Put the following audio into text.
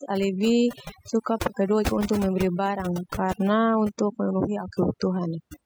Au lebih suka pake doik untuk membeli barang karna untuk memenuhi au kebutuhan.